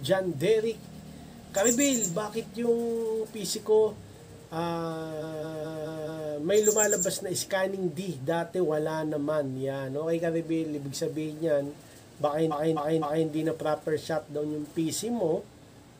John Derrick. Karibil, bakit yung PC ko uh, may lumalabas na scanning D. Dati wala naman yan. Okay ka, Bill? Ibig sabihin yan, baka hindi na proper shutdown yung PC mo.